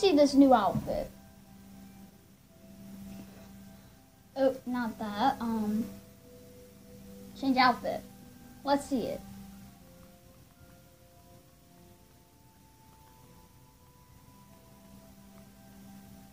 see this new outfit. Oh, not that. Um, change outfit. Let's see it.